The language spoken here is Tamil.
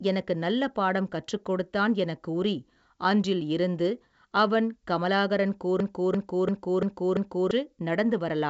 எனக்கு நல்ல பாடம் கற்றுக் கொடுத்தான் எனக் கூறி அன்றில் இருந்து அவன் கமலாகரன் கூறும் ஏற்று நடந்து